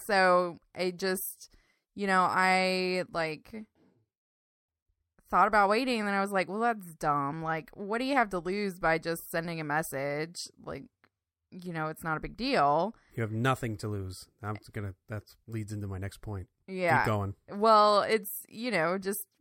so I just, you know, I like thought about waiting and then I was like, well, that's dumb. Like, what do you have to lose by just sending a message? Like, you know, it's not a big deal. You have nothing to lose. I'm gonna. That leads into my next point. Yeah. Keep going. Well, it's you know, just